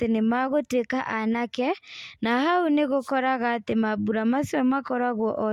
nĩmegũtwĩka anake, na hau nĩgũkoraga atĩ mambura macio nĩgũkoragwo o